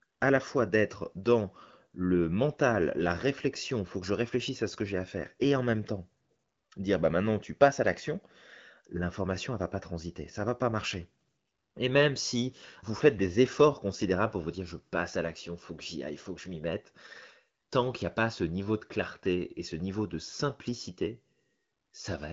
à la fois d'être dans le mental, la réflexion, faut que je réfléchisse à ce que j'ai à faire, et en même temps dire bah maintenant tu passes à l'action, l'information elle va pas transiter, ça va pas marcher. Et même si vous faites des efforts considérables pour vous dire je passe à l'action, faut que j'y aille, faut que je m'y mette, tant qu'il n'y a pas ce niveau de clarté et ce niveau de simplicité, ça va